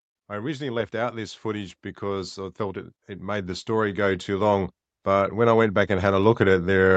I originally left out this footage because I felt it, it made the story go too long, but when I went back and had a look at it, there are